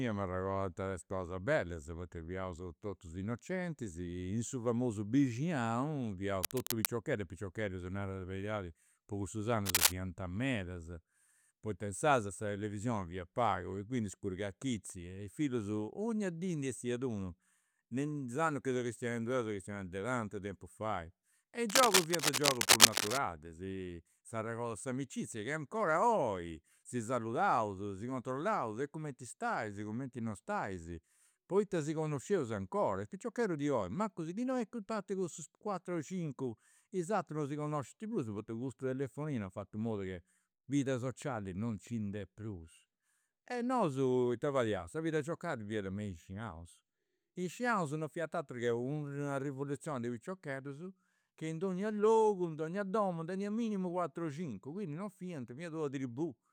mia, m'arregodant is cosas bellas poita fiaus totus innocentis, in su famosu fiaus totus piciocheddus e piciocheddas, po nai sa beridadi, po cussus annus fiant medas, poita insaras sa televisioni fiat pagu e quindi siguru chi a chizi e fillus 'onnia dì ndi essiat unu. Me is annus chi seu chistionendi deu, seu chistionendu de tantu tempus fait, e i' giogus fiant giogus prus naturalis, s'arregodat s'amicizia chi 'ncora oi si saludaus, si controllaus, e cumenti staisi e cumenti non staisi. Poita si connosceus 'ncora, is piciocheddus di oi mancu si chi noi a parti cussus cuatru o cincu, is aturus non si connoscint prus poita custu telefoninu at fatu in modu chi vida sociali non nci nd'est prus. E nosu ita fadiaus, sa vida sociali fiat me i' bixinaus, i' 'ixinaus non fiant aturu chi una rivoluzioni de piciocheddus chi in donnia logu in donnia domu teniant minimu cuatru cincu. Quindi non fiant, fiat una tribù,